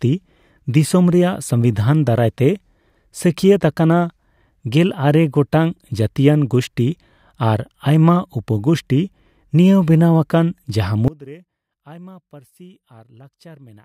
ᱫᱤᱥᱚᱢ ᱨᱮᱭᱟᱜ ᱥᱚᱝᱵᱤᱫᱷᱟᱱ ᱫᱟᱨᱟᱭ ᱛᱮ ᱥᱟᱹᱠᱷᱤᱭᱟᱹᱛ ᱟᱠᱟᱱᱟ, ᱜᱮᱞᱟᱨᱮ ᱜᱚᱴᱟᱝ ᱡᱟᱹᱛᱤᱭᱟᱱ ᱜᱩᱥᱴᱤ ᱟᱨ ᱟᱭᱢᱟ ᱩᱯᱚᱼᱜᱩᱥᱴᱤ ᱱᱤᱭᱟᱹ ᱵᱮᱱᱟᱣ ᱟᱠᱟᱱ, ᱡᱟᱦᱟᱸ ᱢᱩᱫᱽᱨᱮ ᱟᱭᱢᱟ ᱯᱟᱹᱨᱥᱤ ᱟᱨ ᱞᱟᱠᱪᱟᱨ ᱢᱮᱱᱟᱜᱼᱟ